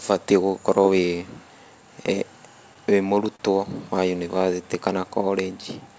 ũbatiĩ gũkorwo wĩ mũrutwo wa yunivasĩtĩ kana korĩnji